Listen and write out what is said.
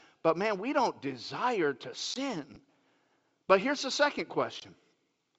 but man, we don't desire to sin. But here's the second question.